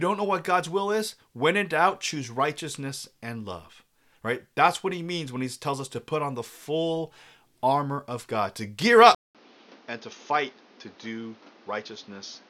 don't know what God's will is, when in doubt, choose righteousness and love. Right? That's what he means when he tells us to put on the full armor of God, to gear up and to fight to do righteousness